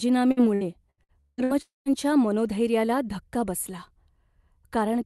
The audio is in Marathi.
राजीनाम्यामुळे कर्मचाऱ्यांच्या मनोधैर्याला धक्का बसला, कारण